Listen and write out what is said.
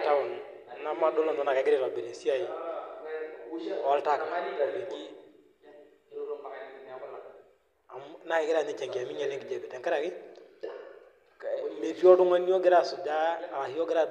taon nabadol tee duo nenaa kegira aitobiraki esiai oltaka amu naakegira ashoo meinyala enkijape tenkaraki metii oltung'ani ogira asujaa arashu ogira